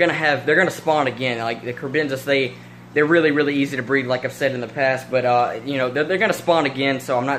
gonna have they're gonna spawn again. Like the Kribensis, they they're really, really easy to breed, like I've said in the past, but, uh, you know, they're, they're going to spawn again, so I'm not